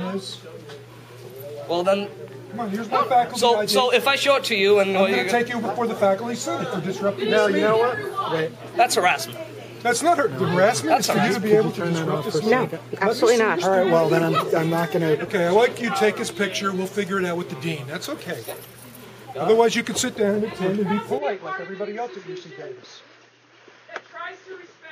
is. Well then. Come on, here's my faculty so, ID. So if I show it to you and. I'm going to take you before the faculty senate for disrupting. No, you know what? Wait. That's harassment. That's not her, no. harassment. That's for you to be able to disrupt this No, absolutely not. All right, well, then I'm, I'm not going to. Okay, I like you take his picture. We'll figure it out with the dean. That's okay. Otherwise, you could sit down and attend and be polite like everybody else at UC Davis. That tries to respect